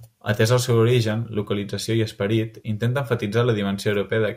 Atès el seu origen, localització i esperit, intenta emfatitzar la dimensió europea